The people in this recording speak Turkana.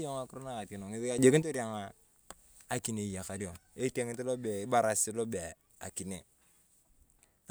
yong ng’akiro naa ateenok ng’esi ajekinitor ayong akinee iyakar yong. Etieng'it lo bee akinee.